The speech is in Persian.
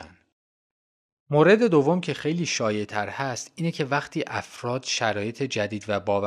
مورد دوم که خیلی شایع تر هست اینه که وقتی افراد شرایط جدید و باورهای